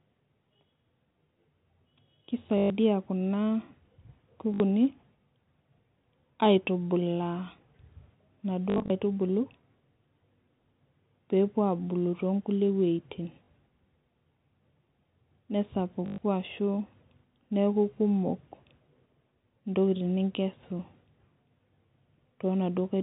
keisaidia kuna kukuni aitubulaa naduo kaitubulu peepuo abulu toonkulie wueitin nesapuku ashu neaku kumok intokitin ninkesu toonaduo